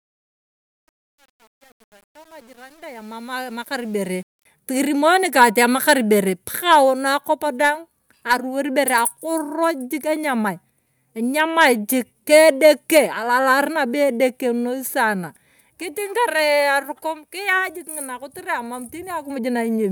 mam teni akirimor nawui ajiran. kama jiran dai emakar ibere. kirimo nikaali emakar ibere paka aono akop daang aruwari ibere akooro jik enyamae. enyamae jik. edeke alalaar nabo edeke noi saana kiting kadai arukoni kiyajuk ng'ina kotere emam teni akumuj na enyemi.